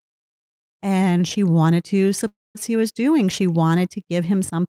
and she wanted to support what he was doing. She wanted to give him something